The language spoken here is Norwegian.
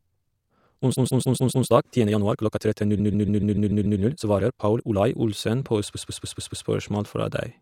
Onsdag 10. januar klokka 13.00 svarer Paul Olai Olssen på spørsmål fra deg.